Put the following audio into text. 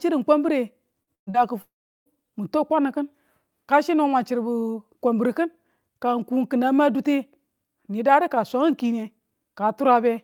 chrin kwamare mun daa kifwiye mu tau kwai ki, kasi o mwa chibu kwamaru ki ka kia ma dute ni dadu ka swaangi kie ka turau be